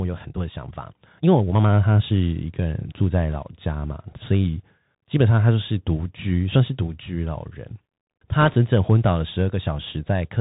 我有很多的想法。因为我妈妈她是一个人住在老家嘛，所以基本上她就是独居，算是独居老人。她整整昏倒了十二个小时，在客